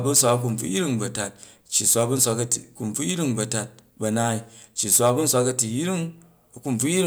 ba̱ nswak a̱kunbvuyring bu̱ a̱tat. cci swa ba̱ nswak a̱kunbvuyring bu̱ a̱tat, bu̱ a̱naai. cci swa ba̱ nswak a̱tuyring a̱kunbvuyring